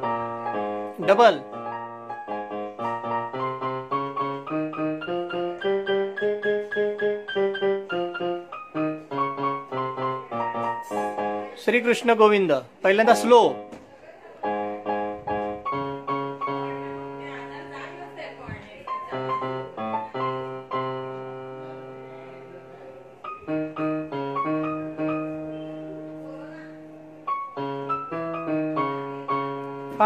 double Shrikrishna Govind पहिल्यांदा slow